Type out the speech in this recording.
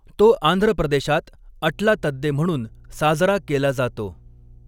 तो आंध्र प्रदेशात अट्ला तद्दे म्हणून साजरा केला जातो.